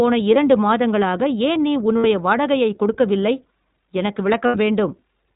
போன இரண்டு மாதங்களாக ஏன் நீ உன்னுடைய வாடகையைக் கொடுக்கவில்லை? எனக்கு விளக்கம் வேண்டும்.